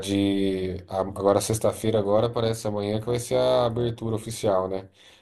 de... a- Agora sexta-feira, agora parece amanhã que vai ser a abertura oficial, né?